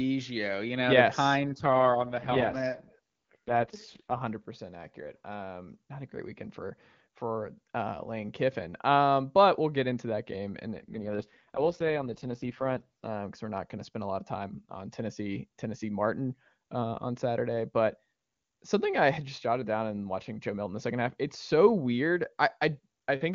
Biggio, you know, yes. the pine tar on the helmet. Yes. That's hundred percent accurate. Um, not a great weekend for for uh, Lane Kiffin. Um, but we'll get into that game and many others. I will say on the Tennessee front, because uh, we're not going to spend a lot of time on Tennessee, Tennessee Martin uh, on Saturday, but something I had just jotted down and watching Joe Milton the second half. It's so weird. I I, I think